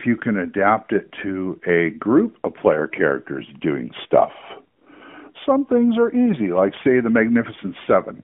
you can adapt it to a group of player characters doing stuff. Some things are easy, like, say, the Magnificent Seven.